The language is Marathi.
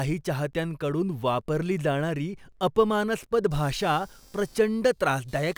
काही चाहत्यांकडून वापरली जाणारी अपमानास्पद भाषा प्रचंड त्रासदायक